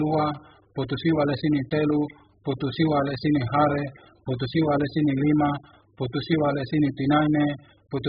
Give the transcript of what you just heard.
lua, putusiwa lesine telu, putusiwa lesine hare, putusiwa lesine lima, putusiwa lesinetinaine,